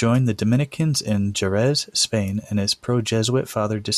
joined the Dominicans in Jerez, Spain and his pro-Jesuit father